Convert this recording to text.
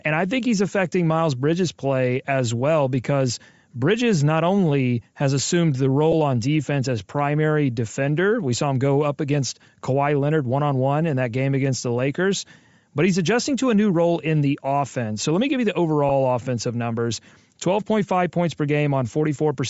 and I think he's affecting Miles Bridges' play as well because Bridges not only has assumed the role on defense as primary defender, we saw him go up against Kawhi Leonard one on one in that game against the Lakers, but he's adjusting to a new role in the offense. So let me give you the overall offensive numbers 12.5 points per game on 44%